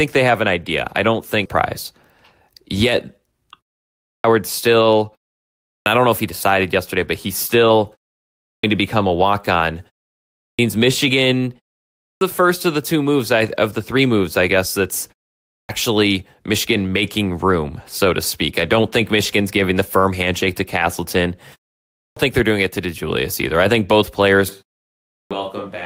think they have an idea. I don't think surprise. Yet Howard still, I don't know if he decided yesterday, but he still to become a walk on, means Michigan the first of the two moves I, of the three moves I guess that's actually Michigan making room so to speak. I don't think Michigan's giving the firm handshake to Castleton think they're doing it to DeJulius either. I think both players would welcomed